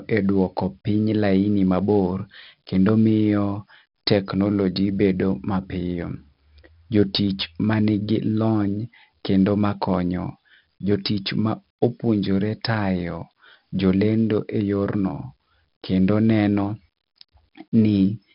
e dwoko piny laini mabor, kendo miyo teknoloji bedo mapiyo. Jotich ma nigi lony kendo makonyo, jotich ma opuonjore tayo jolendo e yor no kendo neno ni